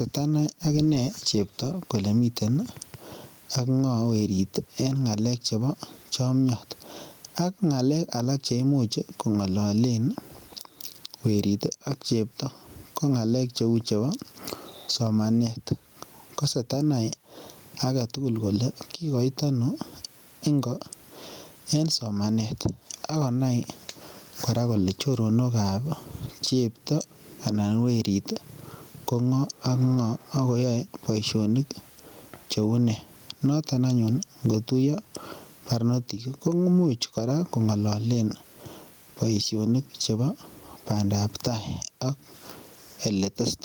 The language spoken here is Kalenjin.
tanai agine chepto kole miten ak ngo werit eng ngalek chebo chobo chomiot. Ak ngalek alak che imuch kongalolen werit ak chepto ko ngalek cheu chebo somanet. Kose tanai agetugul kole kikoit ano ingo en somanet ak konai kora kole choronokab chepto anan werit kongo ak ngo ak koyae boisionit cheu ne. Notok anyun ngotuiya barnotik komuchuch kora kongalalen boisionik chebo bandab tai ak oletestoitoi